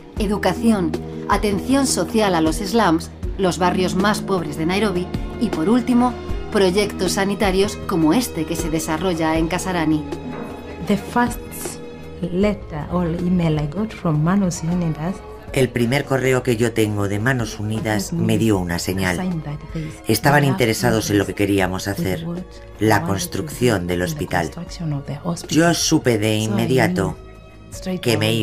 educación, atención social a los slums, los barrios más pobres de Nairobi y, por último, proyectos sanitarios como este que se desarrolla en Kasarani. The el primer correo que yo tengo de Manos Unidas me dio una señal. Estaban interesados en lo que queríamos hacer, la construcción del hospital. Yo supe de inmediato que me